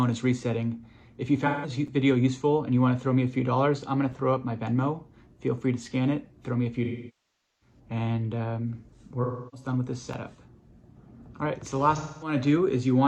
is resetting, if you found this video useful and you want to throw me a few dollars, I'm going to throw up my Venmo. Feel free to scan it, throw me a few and um, we're done with this setup. All right, so the last want to do is you want